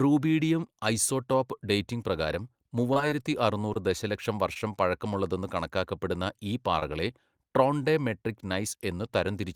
Rubidium isotope dating പ്രകാരം മുവ്വായിരത്തി അറുനൂറ് ദശലക്ഷം വർഷം പഴക്കമുള്ളതെന്ന് കണക്കാക്കപ്പെടുന്ന ഈ പാറകളെ ട്രോൺഡെമെട്രിക് നൈസ് എന്ന് തരംതിരിച്ചിരിക്കുന്നു.